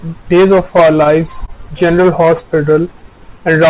"Days of Our Lives," "General Hospital", and